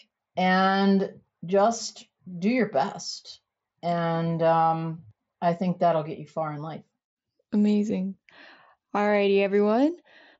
and just do your best. And um, I think that'll get you far in life. Amazing. All righty, everyone.